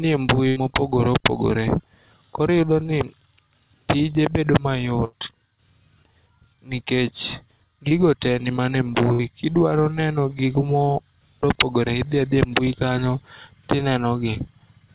manie mbui mopogoreopogore koroiyudoni tije bedo mayot nikech gigo tee nimana embui. Kidwaroneno gikmopogore, idhiadhia e mbui kanyo tinenogi.